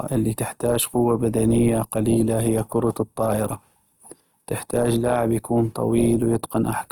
الى تحتاج قوة بدنية قليلة هي كرة الطائرة ، تحتاج لاعب يكون طويل ويتقن